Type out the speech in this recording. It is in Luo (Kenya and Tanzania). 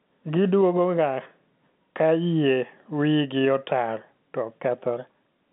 Giduogo ga ka yie wi gi otar to okethore